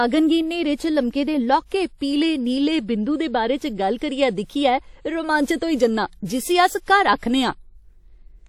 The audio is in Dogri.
सागन गी न्हेरे च लमके दे लौह्के पीले नीले बिंदु दे बारे च गल्ल करदे दिक्खियै रोमांचत होई जन्नां जिस्सी अस घर आखने आं।